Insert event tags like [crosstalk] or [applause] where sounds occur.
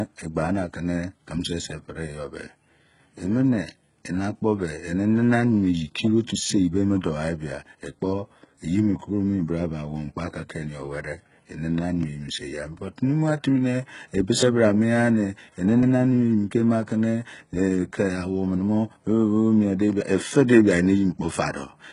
egba na kene keme sese preyi yo be eme ne ana kpo be eni nana nimifyi kiri otimi sei daugha begha ekpo eneyi mene kromuyi bra ba awo omene kpo ake keni yo oweri eni nana emi eyimini sei gha but mumu gha timi ne e use bra mie gha ne eni nana waimi eyi kake [hesitation] anawo meme mo bebe mie de bia efede bia eneyi mene kpo fado